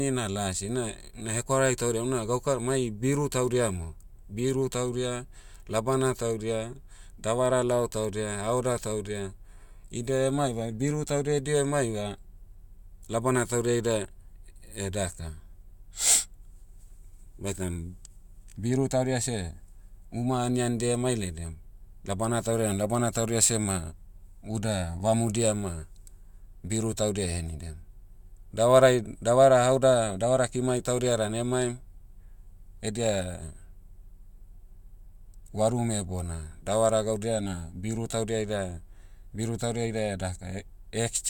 na lasi na- na hekwarai taudia una- gauka- mai biru taudia mo. Biru taudia, labana taudia, davara lao taudia haoda taudia. Idia emaiva ebiru taudia ediho emaiva, labana taudia ida, daka, vaitan, biru taudia seh, uma aniandia emailaidiam, labana tudia'an labana taudia seh ma, uda vamudia ma, biru taudia ehenidem. Davarai- davara haoda- davara kimai tudia dan emaim, edia, gwarume bona davara gaudia na biru taudia ida- biru taudia ida e daka- e-